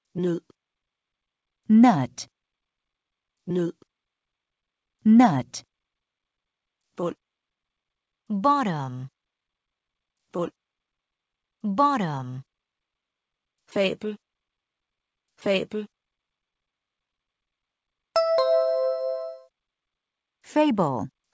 nød nut nød nut bund bottom bund bottom Fable. Fable. Fable.